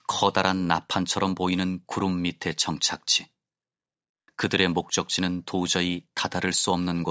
커다란 나판처럼 보이는 구름 밑의 정착지. 그들의 목적지는 도저히 다다를 수 없는